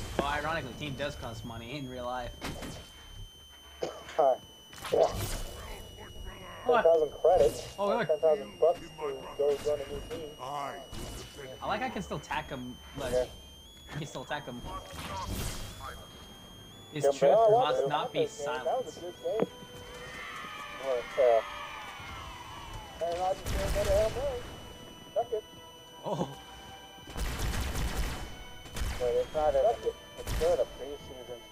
Well, ironically, team does cost money in real life. Huh. Ten thousand credits. Oh, look. Ten thousand bucks to go run a new team. I like. I can still tack him. but yeah. I can still tack him. His yeah, truth must not be silent. That was a good game. uh, Oh but it's not a, good a preseason